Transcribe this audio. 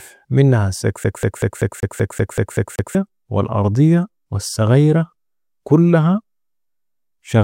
منها الأسقفية و الأرضية و الصغيرة كلها